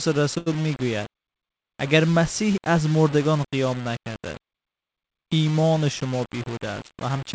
رسول میگوید اگر مسیح از مردگان قیام نکرده ایمان شما بیهوده است و همچنان